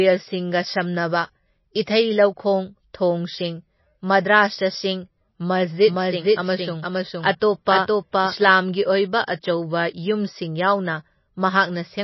ꯇꯨꯔꯦꯜꯁꯤꯡꯒ ꯁꯝꯅꯕ ꯏꯊꯩ ꯂꯧꯈꯣꯡ, ꯊꯣꯡꯁꯤꯡ, ꯃꯗ꯭ꯔꯥꯁꯥꯁꯤꯡ, ꯃꯁꯖꯤꯠꯁꯤꯡ ꯑꯃꯁꯨꯡ ꯑꯇꯣꯞꯄ ꯏꯁꯂꯥꯝꯒꯤ ꯑꯣꯏꯕ ꯑꯆꯧꯕ ꯌꯨꯝꯁꯤꯡ ꯌꯥꯎꯅ ꯃꯍꯥꯛꯅ